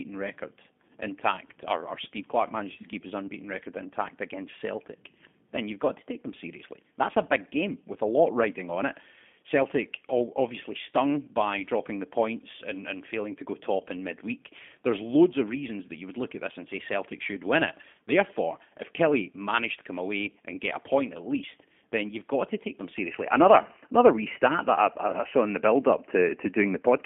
record intact, or, or Steve Clarke managed to keep his unbeaten record intact against Celtic, then you've got to take them seriously. That's a big game with a lot riding on it. Celtic obviously stung by dropping the points and, and failing to go top in midweek. There's loads of reasons that you would look at this and say Celtic should win it. Therefore, if Killie managed to come away and get a point at least, then you've got to take them seriously. Another another restart that I, I saw in the build up to, to doing the podcast